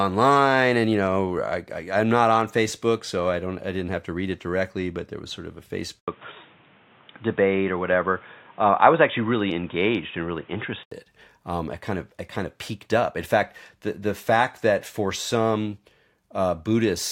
online and you know I, I, am not on facebook so i don't i didn't have to read it directly but there was sort of a facebook debate or whatever uh, i was actually really engaged and really interested um, i kind of i kind of peaked up in fact the, the fact that for some uh, buddhists